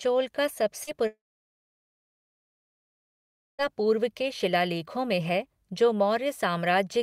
चोल का सबसे पूर्व के शिलालेखों में है जो मौर्य साम्राज्य